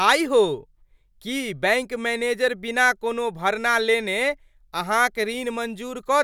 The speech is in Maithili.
हो! की बैङ्क मैनेजर बिना कोनो भरना लेने अहाँक ऋण मँजूर कऽ